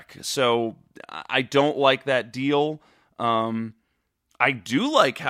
wreck. So I don't like that deal. Um, I do like,